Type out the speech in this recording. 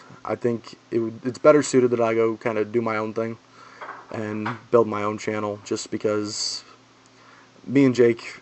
I think it would, it's better suited that I go kind of do my own thing and build my own channel, just because me and Jake